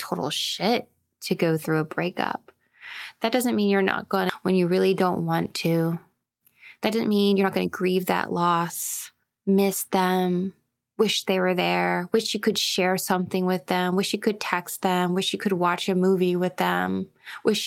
total shit to go through a breakup. That doesn't mean you're not going when you really don't want to. That doesn't mean you're not going to grieve that loss, miss them, wish they were there, wish you could share something with them, wish you could text them, wish you could watch a movie with them, wish